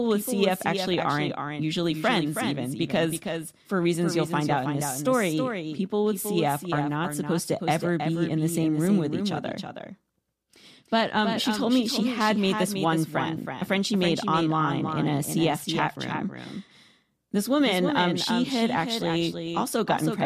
people with CF actually aren't usually friends, even because for reasons you'll find out in this story, people with CF are not supposed to ever be in the same room with each other. But um, she told me she had made this one friend, a friend she made online in a CF chat room this woman, um, she had actually also